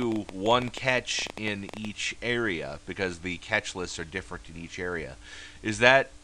do one catch in each area because the catch lists are different in each area. Is that